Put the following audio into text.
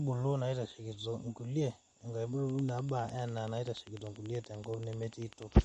naitasheikito inkulie:inkaitubulu naaba anaa inaitasheikito inkulie te nkop nemetii toki.